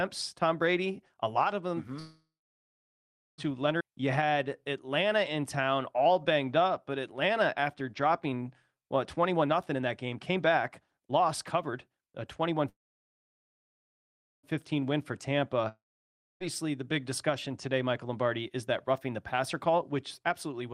attempts, Tom Brady, a lot of them mm-hmm. to Leonard You had Atlanta in town, all banged up, but Atlanta, after dropping, what, 21 nothing in that game, came back, lost, covered, a 21 15 win for Tampa. obviously the big discussion today, Michael Lombardi, is that roughing the passer call, which absolutely